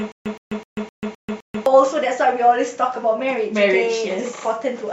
old so that's why we always talk about marriage okay it's important to